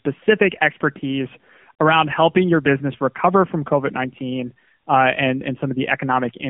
specific expertise around helping your business recover from COVID nineteen uh, and and some of the economic